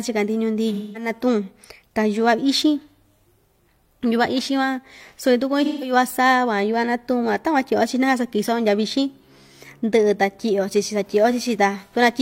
chachika‑ndi ñuu‑ndi natuun ta yuva ixin yuva ixin van suuñi tukuñu yuva saa‑va yuva natuun van takuan satyiꞌyo‑chi xiꞌna‑ka sakiso‑yo ndutya vixin ndɨꞌɨ ta tyiꞌi‑yo chii‑chi satyiꞌyo chii‑chi ta tuu naa tyiꞌi